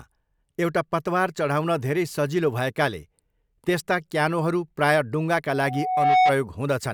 एउटा पतवार चढाउन धेरै सजिलो भएकाले, त्यस्ता क्यानोहरू प्राय डुङ्गाका लागि अनुप्रयोग हुँदछन्।